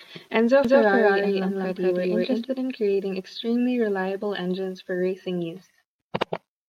Enzo Ferrari and Lampredi were interested in creating extremely reliable engines for racing use.